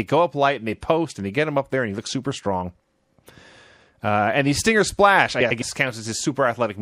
go up light and they post and they get him up there and he looks super strong. Uh, and the Stinger Splash, I guess, counts as his super athletic